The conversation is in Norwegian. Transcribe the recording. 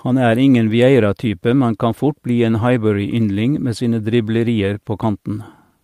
Han er ingen Vieira-type, men kan fort bli en Highbury-yndling med sine driblerier på kanten.